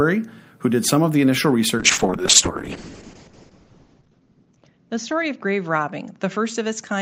Library, who did some of the initial research for this story. The story of grave robbing, the first of its kind